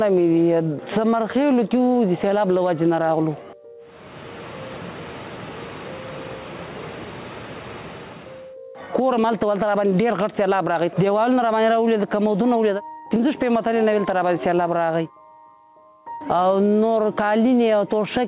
مې دي څمرخېلو کې وو د سیلاب له وجې نه راغلو کور مالته ولته را باندې ډېر غټ سیلاب راغی دیوالونه را باندې راولېد کمودونه ولېد پنځه شپې متلې نه ویلته را باندې سیلاب راغی او نور کالینې او توشکې